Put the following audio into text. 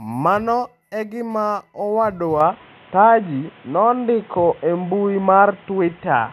Mano e gima owadwa Taji nondiko e mbui mar Twitter.